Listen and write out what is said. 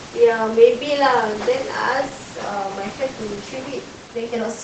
ya maybe lah then ask uh my friend to retrieve it then cannot see